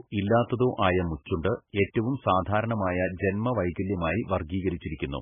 ഇല്ലാത്തതോ ആയ മുച്ചുണ്ട് ഏറ്റവും സാധാരണമായ ജന്മ വൈകല്യമായി വർഗ്ഗീകരിച്ചിരിക്കുന്നു.